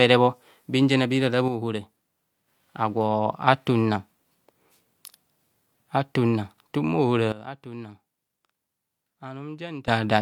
nabhere bho benjene be ara bharara bhahora agwo atunna, atunna, tunmaohora atuna anum nja nta dat